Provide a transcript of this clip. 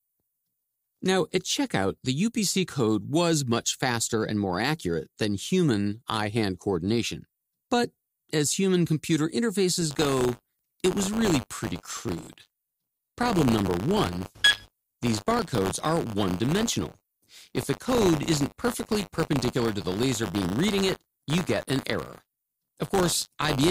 Now, at checkout, the UPC code was much faster and more accurate than human eye hand coordination. But as human computer interfaces go, it was really pretty crude. Problem number one these barcodes are one dimensional. If the code isn't perfectly perpendicular to the laser beam reading it, you get an error. Of course, IBM's